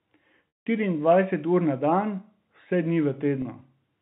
Štiriindvajset ur na dan, vse dni v tednu.